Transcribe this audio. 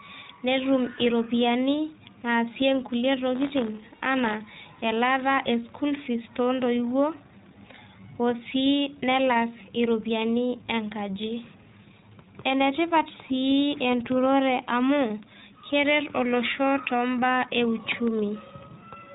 netum iropiyiani naasie nkulie tokitin enaa elaata e school fees too ntoiwuo o sii nelak irropiyini enkaji. Enetipat sii enturore amu keret olosho too m`baa e uchumi.